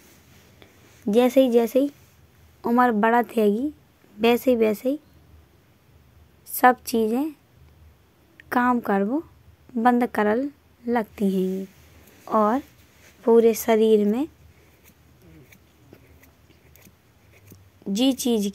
हैंगी। जैसे जैसे उमर बढ़त हैंगी। वैसे वैसे सब चीजे काम करवो बंद करन लगाती हैंगी। और पूरे सरीर में जे चीज